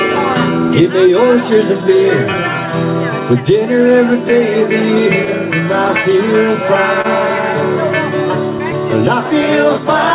Give me oysters and beer for dinner every day of the year, and I feel fine. And I feel